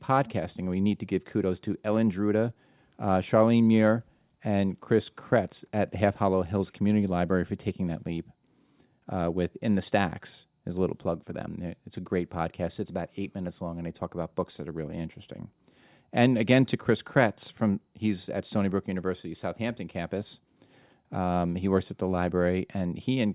podcasting. We need to give kudos to Ellen Druda, uh, Charlene Muir, and Chris Kretz at the Half Hollow Hills Community Library for taking that leap uh, with In the Stacks. is a little plug for them. It's a great podcast. It's about eight minutes long, and they talk about books that are really interesting. And again, to Chris Kretz from he's at Stony Brook University Southampton campus. Um, he works at the library, and he and